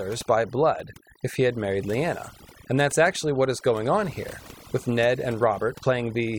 by blood if he had married Lyanna, and that's actually what is going on here with Ned and Robert playing the